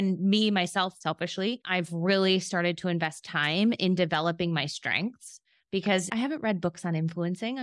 And me, myself, selfishly, I've really started to invest time in developing my strengths because I haven't read books on influencing.